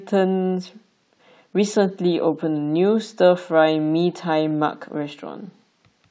Carleton's recently opened a new Stir Fry Mee Tai Mak restaurant